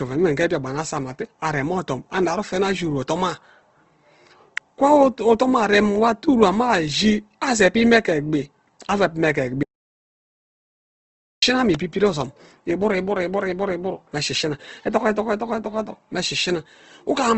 ove mme nge mbiakpan asa mma arem odom ashi oven anald uven ashi uru odom arh wan arem moo ate uru ame ashi azeb mme ke egbi azeb mme ke egbi shishina amie ibibire ozom igburu igburu mme shishina ethok ethok ethok mme shishin n ugima